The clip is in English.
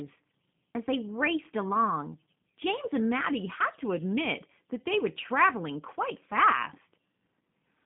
As they raced along, James and Matty had to admit that they were traveling quite fast.